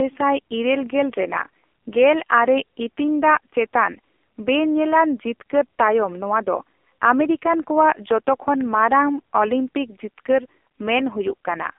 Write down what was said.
ᱟᱨᱮᱥᱟᱭ ᱤᱨᱟᱹᱞ ᱜᱮᱞ ᱨᱮᱱᱟᱜ ᱜᱮᱞᱟᱝᱨᱮ ᱤᱛᱤᱧ ᱫᱟᱜ ᱪᱮᱛᱟᱱ ᱵᱮᱼᱧᱮᱞᱟᱱ ᱡᱤᱛᱠᱟᱹᱨ ᱛᱟᱭᱚᱢ ᱱᱚᱣᱟ ᱫᱚ ᱟᱢᱮᱨᱤᱠᱟᱱ ᱠᱚᱣᱟᱜ ᱡᱚᱛᱚ ᱠᱷᱚᱱ ᱢᱟᱨᱟᱝ ᱚᱞᱤᱢᱯᱤᱠ ᱡᱤᱛᱠᱟᱹᱨ ᱢᱮᱱ ᱦᱩᱭᱩᱜ ᱠᱟᱱᱟ ᱾